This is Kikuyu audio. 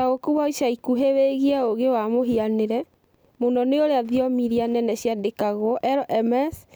Ũtaũku wa ica ikuhĩ wĩgiĩ ũũgĩ wa mũhianĩre, mũno nĩ ũrĩa thiomi iria nene ciandĩkagwo (LLMs)